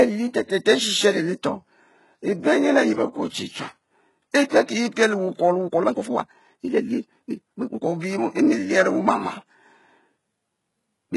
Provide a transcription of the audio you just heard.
elie-lie lete’ le e'she shero le’ etoh, ebeh nyin ayi be suo che echuap epiel kiye piel le’ wukuo le’ wukuo le'benkuofu ewa ili elie eh wukuo obuyie a're wu’ ma'mal,